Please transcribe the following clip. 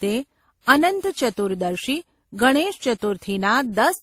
અનંત ચતુર્દશી ગણેશ ચતુર્થીના દસ